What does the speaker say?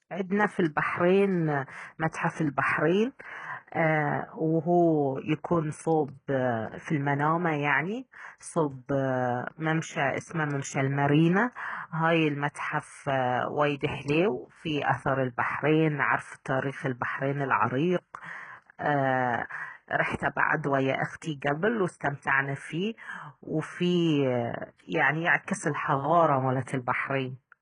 عندنا في البحرين متحف البحرين ايه وهو يكون صوب في المنامة يعني صوب ممشى اسمه ممشى المارينا هاي المتحف وايد حليو فيه آثار البحرين، نعرف آثار البحرين العريق ايه رحته بعد ويا اختي قبل واستمتعنا فيه وفيه يعني يعكس الحضارة مالت البحرين